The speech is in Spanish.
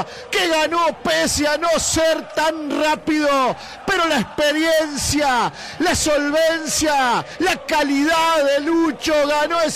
que ganó pese a no ser tan rápido. Pero la experiencia, la solvencia, la calidad de Lucho ganó esa